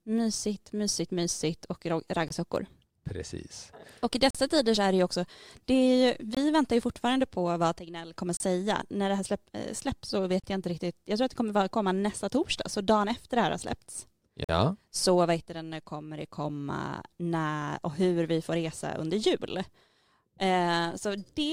mysigt, mysigt, mysigt och raggsockor. Precis. Och i dessa tider så är det ju också, det ju, vi väntar ju fortfarande på vad Tegnell kommer säga. När det här släpp, eh, släpps så vet jag inte riktigt, jag tror att det kommer komma nästa torsdag, så dagen efter det här har släppts. Ja. Så vet när kommer det komma när och hur vi får resa under jul. Eh, så det